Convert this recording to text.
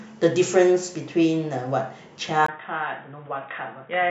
the difference between uh what CHAS card don't know what card what card